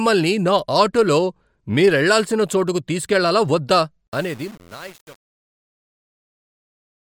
మిమ్మల్ని నా ఆటోలో మీరెళ్ళాల్సిన చోటుకు తీసుకెళ్లాలా వద్దా అనేది నా ఇష్టం. నన్ను అడగడానికి మీరెవరు?